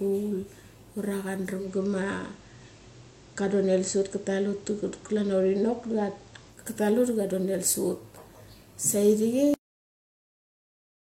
baul, ura kandrem gama ka donel sa ut ka tal ut klan ia uri nok da ka daram ka tal ut da cha chonel sa ut. Sa ithikai.